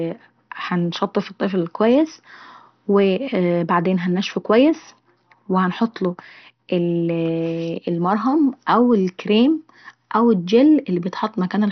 هنشطف الطفل دا اكويس، بعدبن هننشفه كويس وهنحطله المرهم او الكريم او الجل اللي هنحطه مكان